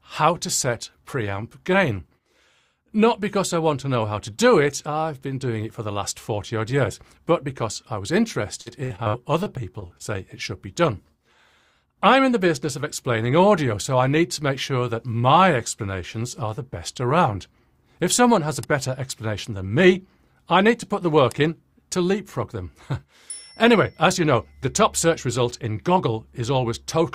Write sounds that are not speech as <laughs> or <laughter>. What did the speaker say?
how to set preamp gain. Not because I want to know how to do it, I've been doing it for the last 40 odd years, but because I was interested in how other people say it should be done. I'm in the business of explaining audio, so I need to make sure that my explanations are the best around. If someone has a better explanation than me, I need to put the work in to leapfrog them. <laughs> anyway, as you know, the top search result in Goggle is always totally